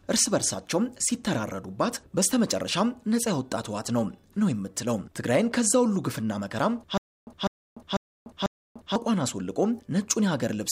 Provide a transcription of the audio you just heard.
እርስ በርሳቸውም ሲተራረዱባት በስተመጨረሻም ነፃ የወጣት ህወሓት ነው ነው የምትለው ትግራይን ከዛ ሁሉ ግፍና መከራ ማቋን አስወልቆ ነጩን የሀገር ልብስ